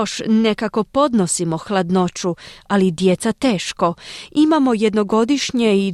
još nekako podnosimo hladnoću, ali djeca teško. Imamo jednogodišnje i